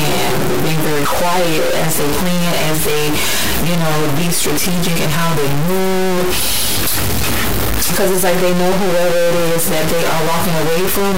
in. They're being very quiet as they plan, as they, you know, be strategic and how they move because it's like they know whoever it is that they are walking away from